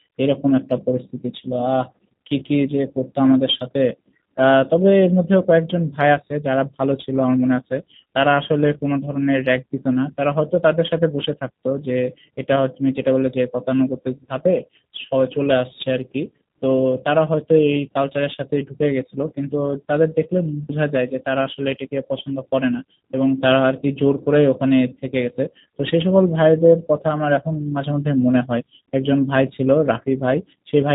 এরকম একটা পরিস্থিতি ছিল আহ কি কি যে করতো আমাদের সাথে আহ তবে এর মধ্যেও কয়েকজন ভাই আছে যারা ভালো ছিল আমার মনে আছে তারা আসলে কোনো ধরনের র্যাগ দিত না তারা হয়তো তাদের সাথে বসে থাকতো যে এটা হয়তো তুমি যেটা বললে যে গতানুগতিক ভাবে সবাই চলে আসছে আর কি তো তারা হয়তো এই কালচারের সাথে ঢুকে গেছিল কিন্তু তাদের দেখলে বোঝা যায় যে তারা আসলে এটাকে পছন্দ করে না এবং তারা আর কি জোর করে ওখানে থেকে গেছে তো সেই সকল ভাইদের কথা আমার এখন মাঝে মধ্যে মনে হয় একজন ভাই ছিল রাফি ভাই সেই